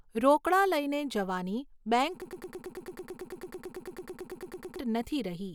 રોકડા લઈને જવાની, બેંક નથી રહી.